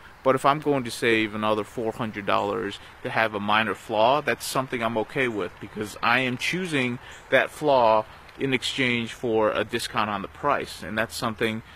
But if I'm going to save another $400 to have a minor flaw, that's something I'm okay with because I am choosing that flaw in exchange for a discount on the price. And that's something